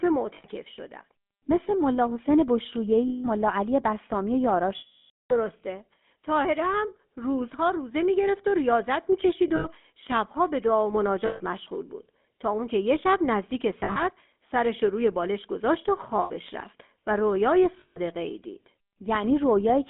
معتکف شدن مثل ملا حسین بشرویهی ملا علی بسامی و یاراشون درسته تاهره هم روزها روزه میگرفت و ریاضت میکشید و شبها به دعا و مناجات مشغول بود تا اون که یه شب نزدیک سحر سرش روی بالش گذاشت و خوابش رفت و رویای صادقه ای دید یعنی رویایی که